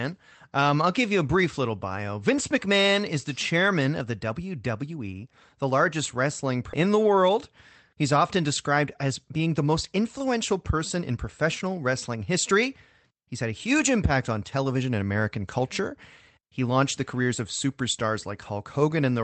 Um, I'll give you a brief little bio. Vince McMahon is the chairman of the WWE, the largest wrestling in the world. He's often described as being the most influential person in professional wrestling history. He's had a huge impact on television and American culture. He launched the careers of superstars like Hulk Hogan and The